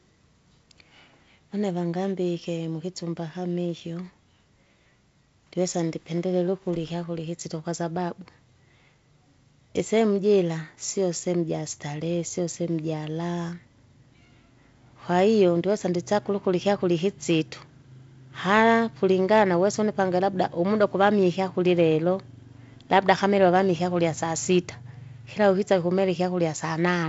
une vangambike mukisumba kama ikyo, ndiwesa ndipendelela ukurya ikyakurya ikisito kwasababu, isemu jira, sio semu jastarehe sio semu jaraha, kwahiyo ndiwesa ndichagula ukurya ikyakurya ikisito, hara kulingana uwesa une pange labda umuda kuvamie ikyekurya ilelo, labda kamilo avami ikyakurya sasita, kilau ukisa ukumela ikyakyakura sanane